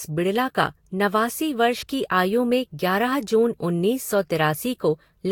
बिड़ला का नवासी वर्ष की आयु में ग्यारह जून उन्नीस सौ तिरासी को